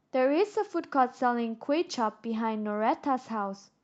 there is a food court selling Kway Chap behind Noreta's house